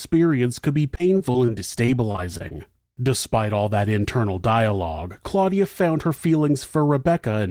experience could be painful and destabilizing. Despite all that internal dialogue, Claudia found her feelings for Rebecca